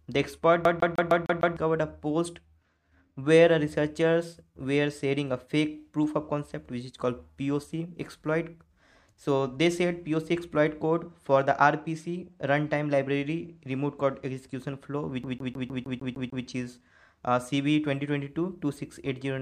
The expert discovered a post where researchers were sharing a fake proof of concept, which is called POC exploit, so they said POC exploit code for the RPC runtime library remote code execution flow, which is uh, CVE 2022-26809